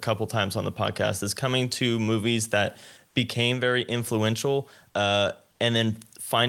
couple times on the podcast. Is coming to movies that became very influential, uh, and then finding